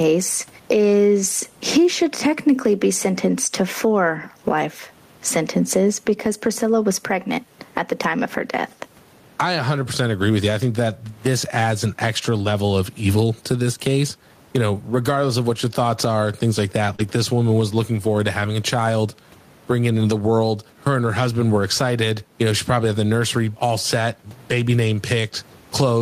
case is he should technically be sentenced to four life sentences because Priscilla was pregnant at the time of her death. I 100% agree with you. I think that this adds an extra level of evil to this case. You know, regardless of what your thoughts are, things like that. Like this woman was looking forward to having a child, bringing into the world. Her and her husband were excited. You know, she probably had the nursery all set, baby name picked, clothes,